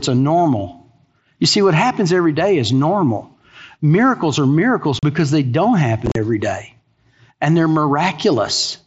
a normal. You see, what happens every day is normal. Miracles are miracles because they don't happen every day, and they're miraculous.